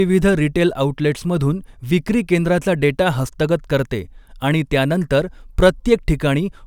विविध रिटेल आऊटलेट्समधून विक्री केंद्राचा डेटा हस्तगत करते आणि त्यानंतर प्रत्येक ठिकाणी